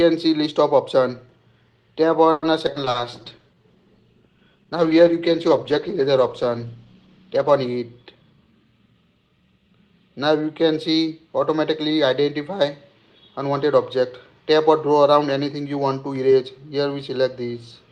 can see list of option. Tap on a second last now here you can see object eraser option tap on it now you can see automatically identify unwanted object tap or draw around anything you want to erase here we select this